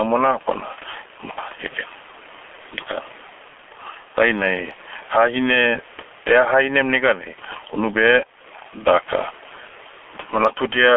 namona bona, ma keken, dikana. Dainai, hahine- ea hahinem neganai, unube, daka, natudia,